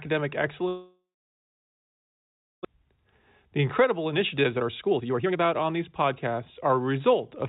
academic excellence The incredible initiatives at our schools that you are hearing about on these podcasts are a result of